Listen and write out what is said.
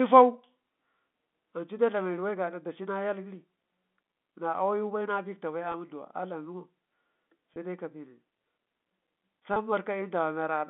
fau ancu da dlame ruwai gadda daci na yal gəri na awaibai na biƙ bai amunduwa a dlamgumo se dai kabire sambarka l'dawa miwara